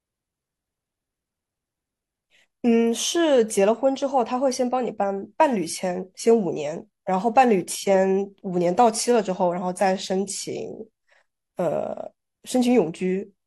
嗯，是结了婚之后，他会先帮你办伴侣签，先五年，然后伴侣签五年到期了之后，然后再申请，呃，申请永居，